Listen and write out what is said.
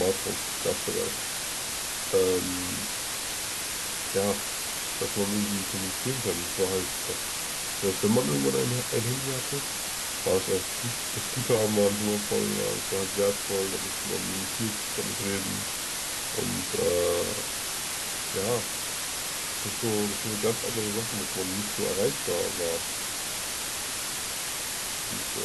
Smartphones, das gab es ja gar nicht. Ähm, ja, dass man irgendwie kommunizieren kann. Und es war halt auch, selbst wenn man irgendwann ein, ein Handy hatte, war es auch gut, das Guthaben war nicht immer voll oder es war halt wertvoll, da musste man limitiert damit reden. Und äh, ja, das ist so, das sind so ganz andere Sachen, dass man nicht so erreichbar war. Und